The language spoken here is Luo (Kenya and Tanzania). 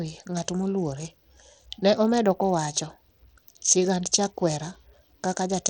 ng'at moluore, ne omedo kawacho sigand Chakwera kaka jatelo